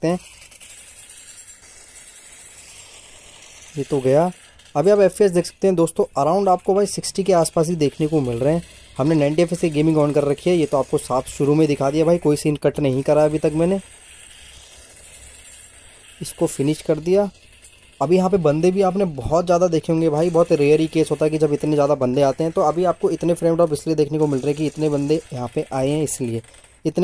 हैं ये तो गया अभी आप एफ देख सकते हैं दोस्तों अराउंड आपको भाई सिक्सटी के आसपास ही देखने को मिल रहे हैं हमने नाइन्टी एफ की गेमिंग ऑन कर रखी है ये तो आपको साफ शुरू में दिखा दिया भाई कोई सीन कट नहीं करा अभी तक मैंने इसको फिनिश कर दिया अभी यहाँ पे बंदे भी आपने बहुत ज़्यादा देखे होंगे भाई बहुत रेयर ही केस होता है कि जब इतने ज़्यादा बंदे आते हैं तो अभी आपको इतने फ्रेम ड्रॉप इसलिए देखने को मिल रहे हैं कि इतने बंदे यहाँ पे आए हैं इसलिए इतने